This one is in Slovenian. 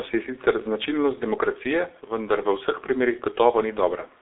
je sicer značilnost demokracije, vendar v vseh primerih gotovo ni dobra.